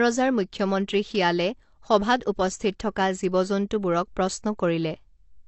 বনৰজাৰ মুখ্যমন্ত্ৰী শিয়ালে সভাত উপস্থিত থকা জীৱ জন্তুবোৰক প্ৰশ্ন কৰিলে